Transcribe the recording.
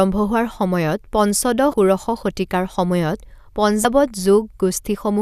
আৰম্ভ হোৱাৰ সময়ত পঞ্চদশ ষোড়শ শতিকাৰ সময়ত পঞ্জাৱত যোগ গোষ্ঠীসমূহ